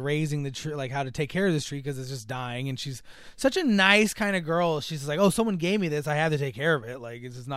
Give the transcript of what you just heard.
raising the tree, like how to take care of this tree because it's just dying. And she's such a nice kind of girl. She's like, oh, someone gave me this. I have to take care of it. Like it's just not